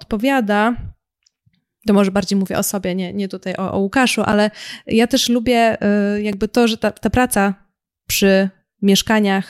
odpowiada, to może bardziej mówię o sobie, nie, nie tutaj o, o Łukaszu, ale ja też lubię y, jakby to, że ta, ta praca przy mieszkaniach,